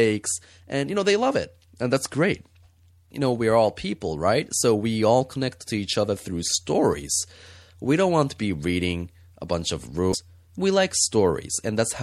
mistakes, and you know, they love it. And that's great. You know, we're all people, right? So we all connect to each other through stories. We don't want to be reading a bunch of rules. We like stories, and that's how